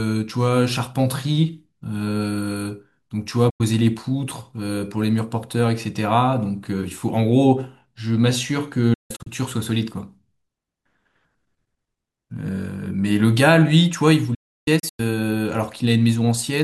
tu vois, charpenterie. euh, donc, tu vois, poser les poutres euh, pour les murs porteurs, etc. Donc, euh, il faut, en gros, je m'assure que la structure soit solide, quoi. Euh, mais le gars, lui, tu vois, il voulait une pièce euh, alors qu'il a une maison ancienne